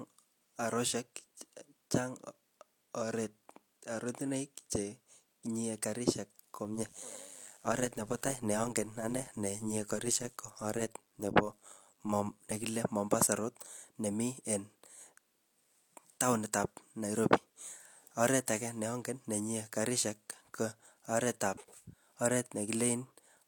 oreshek, chang oretinoik ne chenyie karishek komyee. Oret nebo tai ne angen anee ne nyie karishek ko oret nebo, ne kile Mombasa Road nemii en taonitab Nairobi. Oret age ne angen nenyie karishek ko oret ne kilen